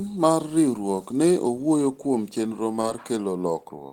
mar riwruok ne owuoyo kuom chenro mar kelo lokruok